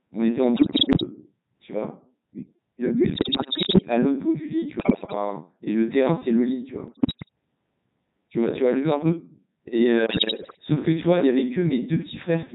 On était en deux contre deux, tu vois. Le but, c'est de marquer à l'autre bout du lit, tu vois. Enfin, et le terrain, c'est le lit, tu vois. Tu vois, tu vois le jeu un peu? Et euh, sauf que tu vois, il y avait que mes deux petits frères qui